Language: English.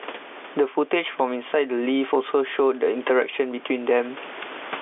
the footage from inside the lift also showed the interaction between them